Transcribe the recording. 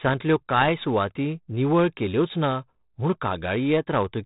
ऑफिसांतल्यो कांय सुवाती निवळ केल्योच ना म्हूण कागाळी येत रावतकीर